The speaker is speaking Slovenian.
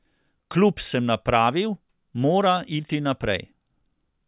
Klub sem napravil, mora iti naprej.